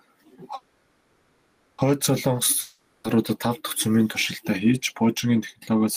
Хойд Солонгос саруудад тав дахь цөмийн туршилтаа хийж, пуужингийн технологио